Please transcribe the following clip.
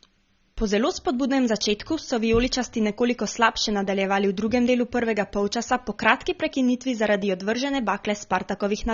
Po zelo spodbudnem začetku so vijoličasti nekoliko slabše nadaljevali v drugem delu prvega polčasa po kratki prekinitvi zaradi odvržene bakle Spartakovih